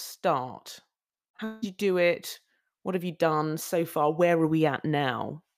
start? How did you do it? What have you done so far? Where are we at now?